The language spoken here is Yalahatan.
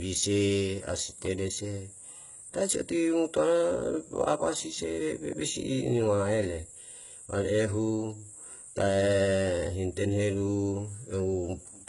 se, asitele se, tae si otiwe umtuana lo apasi se, pepesi inua ele, waliehu tae hintenhelu, eu